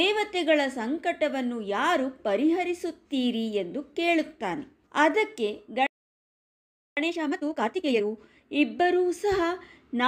ದೇವತೆಗಳ ಸಂಕಟವನ್ನು ಯಾರು ಪರಿಹರಿಸುತ್ತೀರಿ ಎಂದು ಕೇಳುತ್ತಾನೆ ಅದಕ್ಕೆ ಗಣೇಶ ಮತ್ತು ಕಾರ್ತಿಕೇಯರು ಇಬ್ಬರೂ ಸಹ